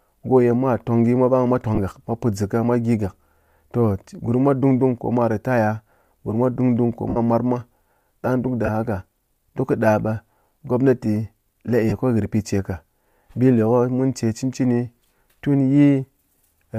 go ye mwa tong gyi mwa bang tong gak mwa put zaka mwa gi gak toh gurm mwa dungdung ƙò mwa retire gurm mwa dungdung ƙò mwa mwarap mwa ɗang duk da haka duk kɨ da ɓe gobnati la é ko ghɨr ce ka bi le ko mun ce cɨn cɨni tun yi